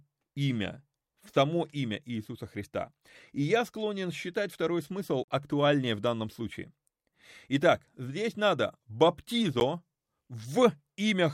имя, в само имя Иисуса Христа. И я склонен считать второй смысл актуальнее в данном случае. Итак, здесь надо баптизо в имя